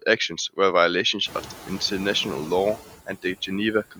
actions were violations of international law and the Geneva